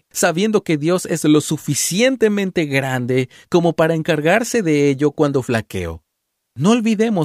sabiendo que Dios es lo suficientemente grande como para encargarse de ello cuando flaqueo. No olvidemos